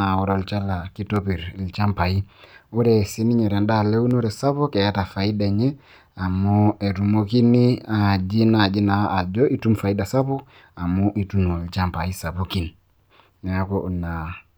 naa ore olchala naa kitopir ilchampai. ore sii ninye tedaalo eunore sapuk keeta faida enye, amu etumokini naa naaji ajo itum faida sapuk .amu ituuno ilchampai sapukin. neeku ina